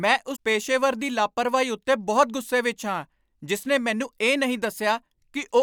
ਮੈਂ ਉਸ ਪੇਸ਼ੇਵਰ ਦੀ ਲਾਪਰਵਾਹੀ ਉੱਤੇ ਬਹੁਤ ਗੁੱਸੇ ਵਿੱਚ ਹਾਂ ਜਿਸ ਨੇ ਮੈਨੂੰ ਇਹ ਨਹੀਂ ਦੱਸਿਆ ਕਿ ਉਹ